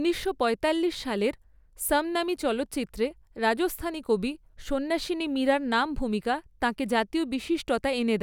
ঊনিশশো পয়তাল্লিশ সালের সমনামী চলচ্চিত্রতে রাজস্থানী কবি সন্ন্যাসিনী মীরার নাম ভূমিকা তাঁকে জাতীয় বিশিষ্টতা এনে